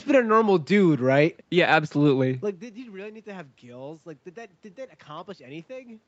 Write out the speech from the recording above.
been a normal dude, right? Yeah, absolutely. Like, did he really need to have gills? Like, did that did that accomplish anything?